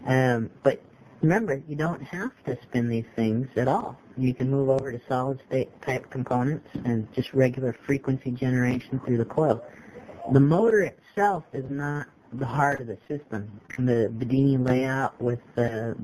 Um, but remember, you don't have to spin these things at all. You can move over to solid state type components and just regular frequency generation through the coil. The motor itself is not the heart of the system. The Bedini layout with the